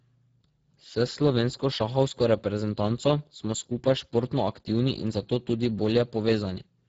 S slovensko šahovsko reprezentanco smo skupaj športno aktivni in zato tudi bolje povezani.